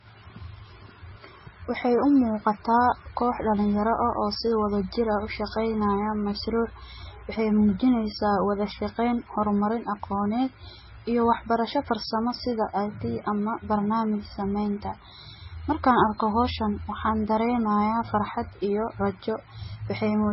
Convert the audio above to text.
Waxay u muuqataa koox dhalinyaro ah oo si wadajir ah u shaqaynayaan mashruuc. Waxay muujinaysaa wada shaqayn, horumarin, aqoonaad iyo waxbarasho farsamo sida IT iyo ama barnaamij samaynta. Markaan arko hawshan waxaan dareemayaa farxad iyo rajo. Waxay